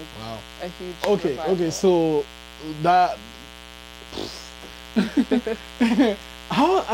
wow, a huge okay revival. okay. So that how I